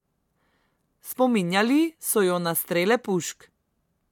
Spominjali so jo na strele pušk.